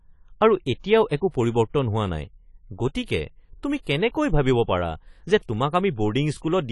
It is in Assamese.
আৰু এতিয়াও একো পৰিৱৰ্তন হোৱা নাই, গতিকে তুমি কেনেকৈ ভাবিব পাৰা যে তোমাক আমি বৰ্ডিং স্কুলত